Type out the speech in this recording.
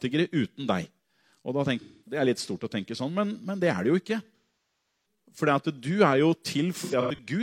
fattigere uten deg. Og da tenker er litt stort å tenke sånn, men, men det er det jo ikke. Fordi at du er jo til fordi at Gud